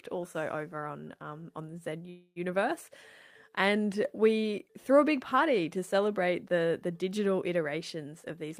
also over on um, on the Zen Universe. And we threw a big party to celebrate the, the digital iterations of these